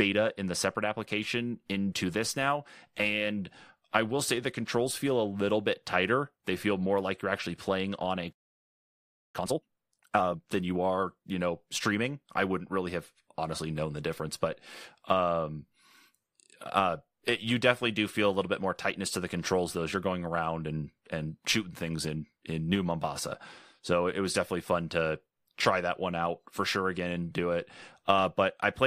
beta in the separate application into this now. And I will say the controls feel a little bit tighter. They feel more like you're actually playing on a console uh, than you are, you know, streaming. I wouldn't really have honestly known the difference, but um, uh, it, you definitely do feel a little bit more tightness to the controls though as you're going around and and shooting things in in new mombasa so it was definitely fun to try that one out for sure again and do it uh, but i played